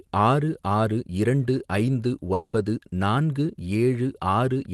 ஆறு ஆறு இரண்டு ஐந்து ஒன்பது நான்கு ஏழு ஆறு